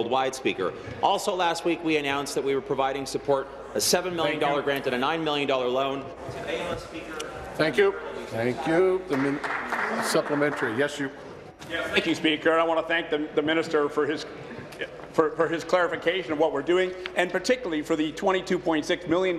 worldwide, Speaker. Also last week, we announced that we were providing support a $7 million grant and a $9 million loan. Thank you. Thank you. The supplementary. Yes, you. thank you, Speaker. I want to thank the, the minister for his for, for, his clarification of what we're doing, and particularly for the $22.6 million